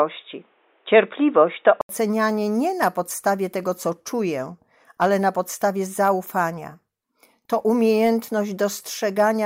Cierpliwość to ocenianie nie na podstawie tego, co czuję, ale na podstawie zaufania. To umiejętność dostrzegania